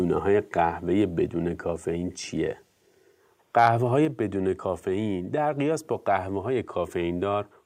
دونه های قهوه بدون کافئین چیه؟ قهوه های بدون کافئین در قیاس با قهوه های کافئین دار